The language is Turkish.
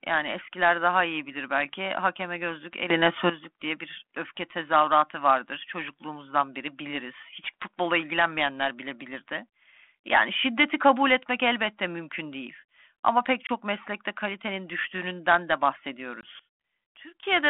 yani eskiler daha iyi bilir belki hakeme gözlük eline sözlük diye bir öfke tezahüratı vardır. Çocukluğumuzdan beri biliriz. Hiç futbola ilgilenmeyenler bile bilirdi. Yani şiddeti kabul etmek elbette mümkün değil. Ama pek çok meslekte kalitenin düştüğünden de bahsediyoruz. Türkiye'de